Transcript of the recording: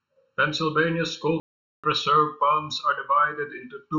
Pennsylvania school reserve funds are divided into